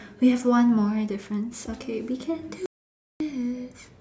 we have one more difference okay we can do this